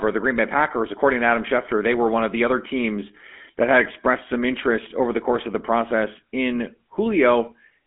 the Green Bay Packers. According to Adam Schefter, they were one of the other teams that had expressed some interest over the course of the process in Julio.